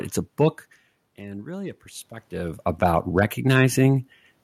it, it's a book and really a perspective about recognizing